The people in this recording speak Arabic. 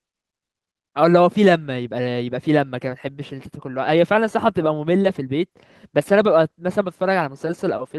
او لو في لمه يبقى يبقى في لمه كده ما تحبش ان انت تاكل لوحدك هي فعلا صح بتبقى ممله في البيت بس انا ببقى مثلا بتفرج على مسلسل او فيلم